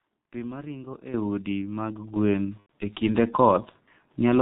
Pi ma ringo e udi mag gwen e kinde koth, nyalo